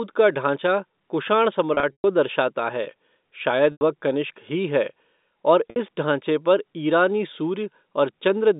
का ढांचा कुषाण सम्राट को दर्शाता है, शायद वह कनिष्क ही है, और इस ढांचे पर ईरानी सूर्य और चंद्र